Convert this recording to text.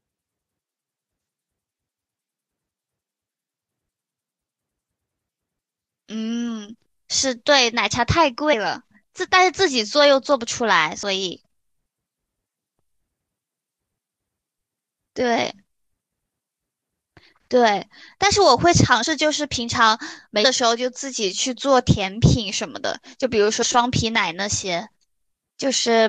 嗯，是对，奶茶太贵了，自但是自己做又做不出来，所以对。对，但是我会尝试，就是平常没的时候就自己去做甜品什么的，就比如说双皮奶那些，就是